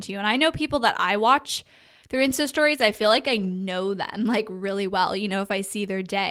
to you. And I know people that I watch through Insta stories, I feel like I know them like really well, you know, if I see their day.